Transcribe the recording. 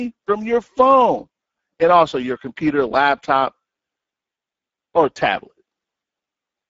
me? From your phone and also your computer, laptop, or tablet.